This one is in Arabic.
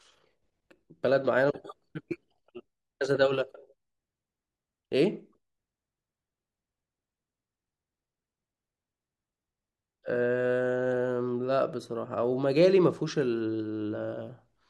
بلد معينه كذا دوله ايه أم لا بصراحه او مجالي ما فيهوش ال- آه،